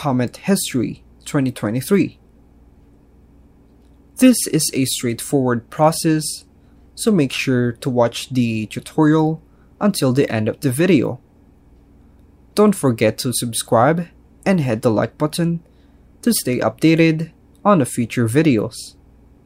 Comment History 2023 This is a straightforward process, so make sure to watch the tutorial until the end of the video. Don't forget to subscribe and hit the like button to stay updated on the future videos.